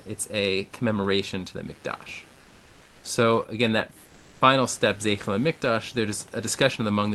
it's a commemoration to the Mikdash. So again, that final step, Zeichel and Mikdash, there's a discussion among the